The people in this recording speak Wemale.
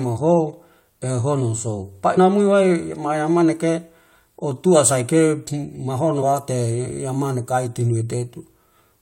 moho ehono sou. Pia pena muwai ma yamane ke otua saike mahono huate yamene kai tinitetu,